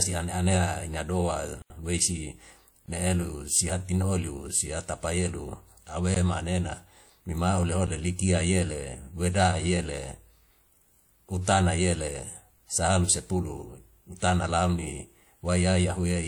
si an anea ina do'a wesi na elu si hati nolu sia tapa yelu awe manena nimau le ole lika yele weda yele, utana yele sa alu sepulu utana launi wa yai ahuyei